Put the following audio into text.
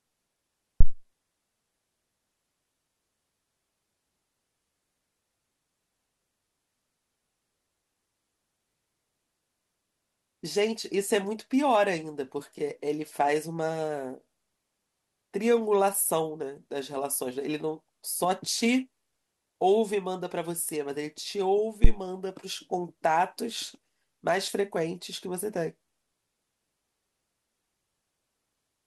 Gente, isso é muito pior ainda, porque ele faz uma triangulação, né, das relações. né. Ele não só te ouve e manda para você, mas ele te ouve e manda para os contatos mais frequentes que você tem.